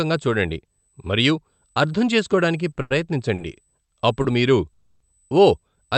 చూడండి మరియు అర్థం చేసుకోడానికి ప్రయత్నించండి. అప్పుడు మీరు ఓ